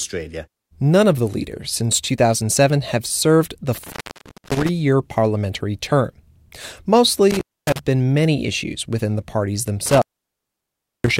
Australia. None of the leaders since 2007 have served the year parliamentary term. Mostly, been many issues within the parties themselves,